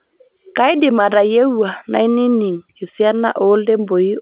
kaidim atayiewua nainining' esiana ooltemboi